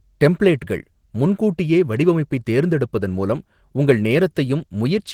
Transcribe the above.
டெம்ப்ளேட்கள் முன்கூட்டியே வடிவமைப்பைத் தேர்ந்தெடுப்பதன் மூலம் உங்கள் நேரத்தையும்